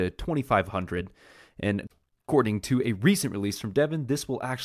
2,500, and According to a recent release from Devon, this will actually